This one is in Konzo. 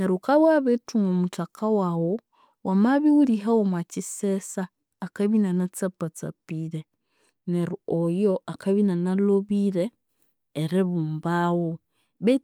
Neryo ghukabya wabirithunga omuthaka waghu, wamabya ighulihaghu omwakyisesa, akabya inianatsapatsapire. Neryo oyo, akabya inianalhobire eribumbaghu betu